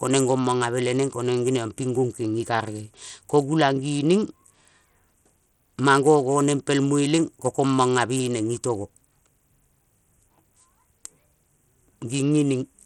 ko neng gongmogambe le neng ko neng gongkeng i karege. Ko gulang gining mango go neng pel mueleng, ko komongabe neng itogo. Ning ming